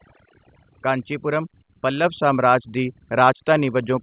ਕਾਂਚੀਪੁਰਮ ਪੱਲਵ ਸਾਮਰਾਜ ਦੀ ਰਾਜਧਾਨੀ ਵਜੋਂ